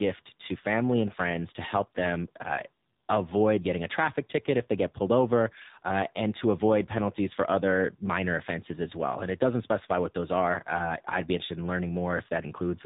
gift to family and friends to help them uh, avoid getting a traffic ticket if they get pulled over uh, and to avoid penalties for other minor offenses as well. And it doesn't specify what those are. Uh, I'd be interested in learning more if that includes